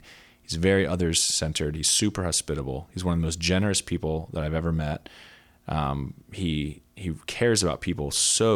He's very others centered. He's super hospitable. He's one of the most generous people that I've ever met. Um, he he cares about people so